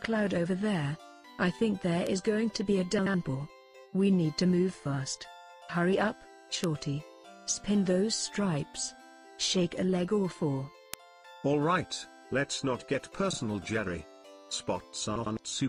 cloud over there, I think there is going to be a downpour. We need to move fast. Hurry up, Shorty. Spin those stripes. Shake a leg or four. Alright, let's not get personal Jerry. Spots are not